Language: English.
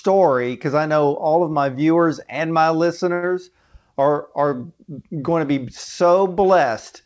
story because I know all of my viewers and my listeners are are going to be so blessed